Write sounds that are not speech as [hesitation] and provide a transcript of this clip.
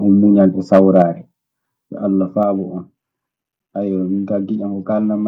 om miñal e sawraare, yo Alla faabo om. [hesitation] minkaa giƴam ko kaalnam